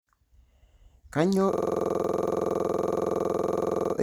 Kainyioo